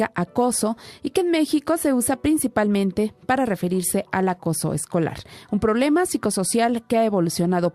acoso y que en México se usa principalmente para referirse al acoso escolar, un problema psicosocial que ha evolucionado